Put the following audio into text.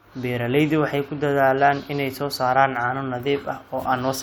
Beeraleydu waxay ku dadaalaan inay soo saaraan caano nadiif ah oo aan wasakh